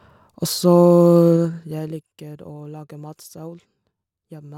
Og så jeg liker å lage mat selv, hjemme.